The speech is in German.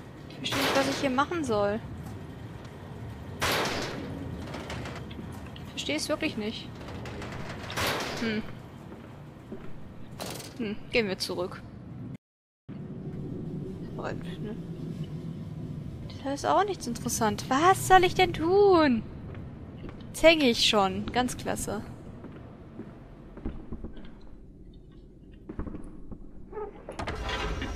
Ich verstehe nicht, was ich hier machen soll. Ich verstehe es wirklich nicht. Hm. Hm, gehen wir zurück. Freund. Ne? Da ist auch nichts interessant. Was soll ich denn tun? Jetzt hänge ich schon. Ganz klasse.